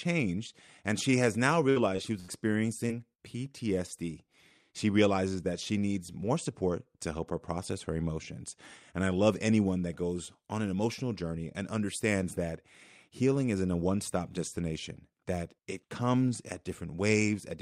changed, and she has now realized she was experiencing PTSD. She realizes that she needs more support to help her process her emotions. And I love anyone that goes on an emotional journey and understands that healing isn't a one stop destination that it comes at different waves, at